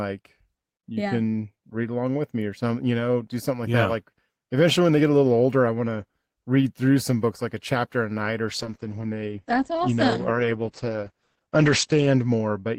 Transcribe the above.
like you yeah. can read along with me or something, you know, do something like yeah. that. Like eventually when they get a little older, I wanna read through some books like a chapter a night or something when they that's awesome. you know are able to understand more but